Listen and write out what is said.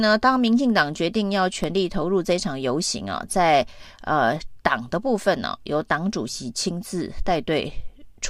呢，当民进党决定要全力投入这场游行啊，在呃党的部分呢，由党主席亲自带队出